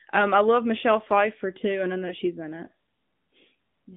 Um, I love Michelle Pfeiffer too, and I know she's in it.